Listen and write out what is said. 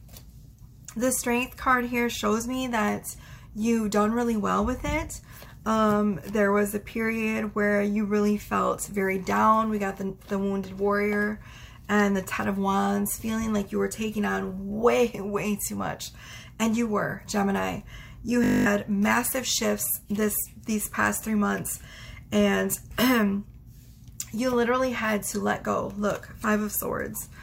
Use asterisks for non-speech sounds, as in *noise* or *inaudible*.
the Strength card here shows me that you've done really well with it. Um, there was a period where you really felt very down. We got the, the Wounded Warrior and the Ten of Wands, feeling like you were taking on way, *laughs* way too much. And you were, Gemini. You had massive shifts this these past three months, and *clears throat* you literally had to let go. Look, Five of Swords.